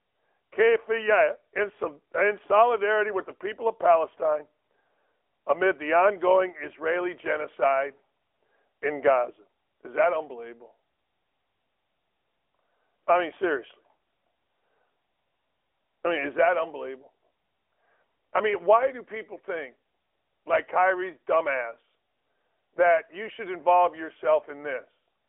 kefiyeh in, in solidarity with the people of Palestine amid the ongoing Israeli genocide in Gaza. Is that unbelievable? I mean, seriously. I mean, is that unbelievable? I mean, why do people think, like Kyrie's dumbass, that you should involve yourself in this